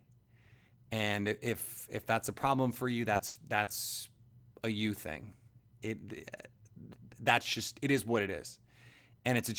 And if if that's a problem for you, that's that's a you thing. It that's just it is what it is. And it's a